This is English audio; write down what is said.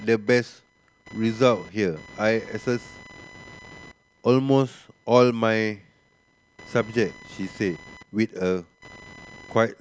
the best result here I aced almost all my subject she say with a quiet